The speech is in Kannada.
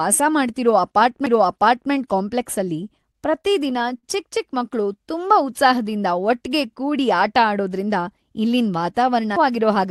ವಾಸಮಾಡ್ತಿರೋ ಅಪಾರ್ಟ್ಮೆಂಟ್ ಕಾಂಪ್ಲೆಕ್ಸಲ್ಲಿ ಪ್ರತಿದಿನ ಚಿಕ್‌ ಚಿಕ್ ಮಕ್ಳು ತುಂಬಾ ಉತ್ಸಾಹ್ದಿಂದ ಒಟ್ಗೆ ಕೂಡಿ ಆಟ ಆಡೋದ್ರಿಂದ ಇಲ್ಲಿನ್‌ ವಾತಾವರಣನೇ ಗೆಲುವಾಗಿರೋ